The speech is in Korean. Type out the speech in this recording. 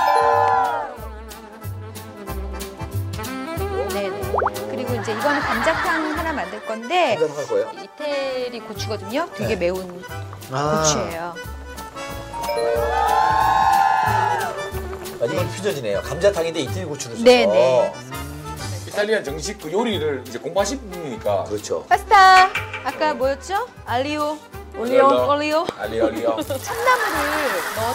네. 그리고 이제 이거는 감자탕 하나 만들 건데 이태리 고추거든요. 되게 네. 매운 아. 고추예요. 이건 퓨전이네요. 감자탕인데 이틀리 고추를 써서. 네네. 이탈리아 정식 그 요리를 이제 공부하신 분이니까. 그렇죠. 파스타. 아까 뭐였죠? 알리오. 올리오. 올리오. 알리오 올리오. 참나물을